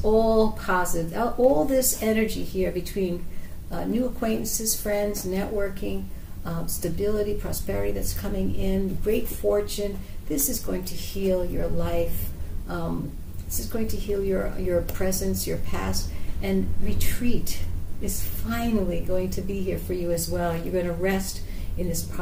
all positive. Uh, all this energy here between uh, new acquaintances, friends, networking, uh, stability, prosperity that's coming in, great fortune. This is going to heal your life. Um, this is going to heal your, your presence, your past, and retreat is finally going to be here for you as well. You're going to rest in this